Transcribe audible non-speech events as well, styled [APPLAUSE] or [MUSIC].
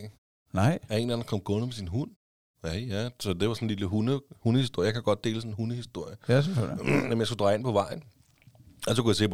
Nej. Af en eller anden kom gående med sin hund. Ja, ja. Så det var sådan en lille hunde, hundehistorie. Jeg kan godt dele sådan en hundehistorie. Ja, selvfølgelig. [CLEARS THROAT] Jamen, jeg skulle dreje ind på vejen. Og så kunne jeg se på